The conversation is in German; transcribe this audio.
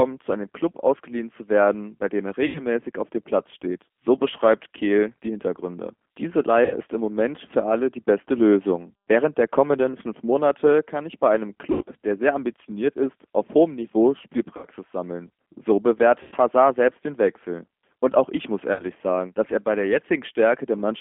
zu einem Club ausgeliehen zu werden, bei dem er regelmäßig auf dem Platz steht. So beschreibt Kehl die Hintergründe. Diese Leihe ist im Moment für alle die beste Lösung. Während der kommenden fünf Monate kann ich bei einem Club, der sehr ambitioniert ist, auf hohem Niveau Spielpraxis sammeln. So bewertet Hazard selbst den Wechsel. Und auch ich muss ehrlich sagen, dass er bei der jetzigen Stärke der Mannschaft